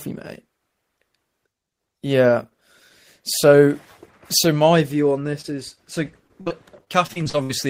mate? Yeah. So, so my view on this is so like caffeine's obviously